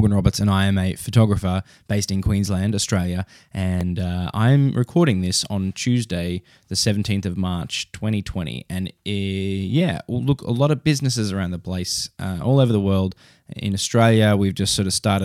Roberts, and I am a photographer based in Queensland, Australia. And uh, I'm recording this on Tuesday, the 17th of March, 2020. And uh, yeah, well, look, a lot of businesses around the place, uh, all over the world. In Australia, we've just sort of started